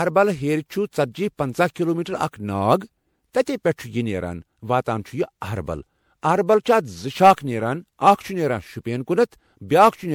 أہربل ہیرِ چھُ ژتجی پنٛژہ کِلوٗ میٖٹر اکھ ناگ تتی پٮ۪ٹھٕ چھُ یہِ نیران واتان چھُ یہِ أہربل۔ أہربل چھِ اتھ زٕ شاخ نیران اکھ چھُ نیران شُپین کُنتھ بیاکھ چھُ